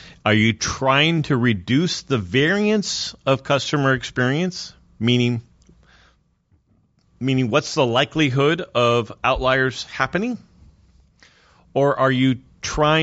Are you trying to reduce the variance of customer experience? Meaning, meaning what's the likelihood of outliers happening? Or are you trying